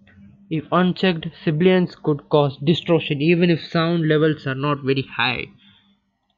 If unchecked, sibilance could cause distortion even if sound levels are not very high.